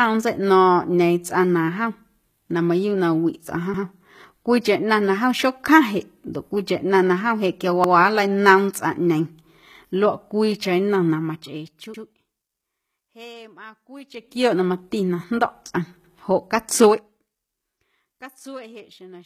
jom nntseiꞌno̱o̱ⁿꞌo̱ⁿ ꞌñeeⁿ tsꞌaⁿ na jom mayuuꞌ na wiꞌ tsꞌom jom cwiicheⁿ ꞌnaⁿ na jom xocjaⁿ jeꞌ ndoꞌ cwiicheⁿ ꞌnaⁿ na jom jeꞌ quiawaa nleinoom tsꞌaⁿꞌñeeⁿ luaꞌ cwiicheⁿ nnom na machꞌee chuiꞌ. Jeꞌ jeꞌ mꞌaaⁿ cwiicheⁿ quiooꞌ na mati jndo̱ꞌ tsꞌom joꞌ catsueꞌ, catsueꞌ jeꞌ xeⁿ na